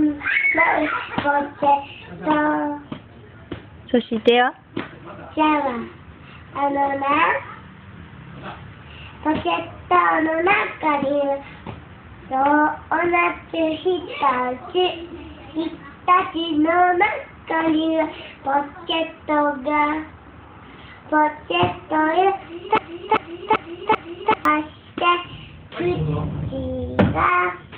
そしてよ。じゃあ、あのな、ポケットの中に、ドーナツひたち、ひたちの中に、ポケットが、ポケットへ、が